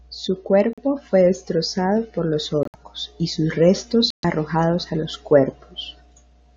Su cuerpo fue destrozado por los orcos y sus restos arrojados a los cuervos.